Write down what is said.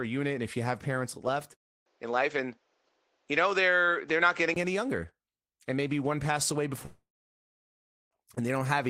or unit, and if you have parents left in life, and you know they're they're not getting any younger, and maybe one passed away before and they don't have